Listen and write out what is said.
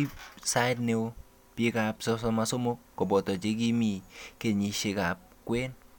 sait neo , tipik ap 33, kopoto che mi kenyishek ap kwen.